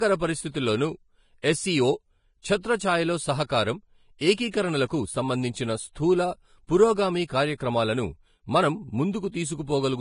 పరిస్థితుల్లోనూ, ఎస్సిఒ ఛత్రఛాయలో సహకారం, ఏకీరణలకు సంబంధించిన స్థూల, పురోగామి కార్యక్రమాలను మనం ముందుకు తీసుకుపోగలుగుతున్నందుకు